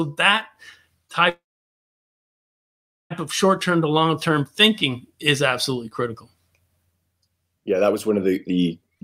that type of short-term to long-term thinking is absolutely critical. Yeah, that was one of the, the